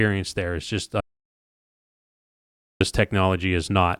experienced there is just like, This technology is not